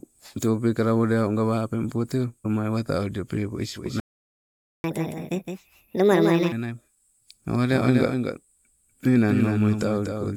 tee o peekala buleau gawapen mmpo te, lomai wataa ullio pepo ispoo nai otolotoai te, loma lomainai. Awalea oinga enannomoi tauliko